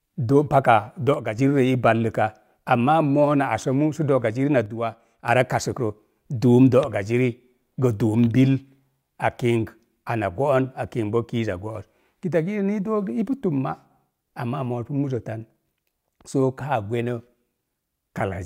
duum paka do̱'gaziri rə i valləka, amma mo̱o̱ na asə mu’sə do̱'ga ziri na duwa, are kasəkrə. Duum do'ga ziri, gə duum bil, a kink ana go̱'o̱n, a kink boo kiiza go̱'oz. Kitaki ni dook ipu tumma, amma a mo̱o̱z pu muzə tan, soo, kaa gwenə kala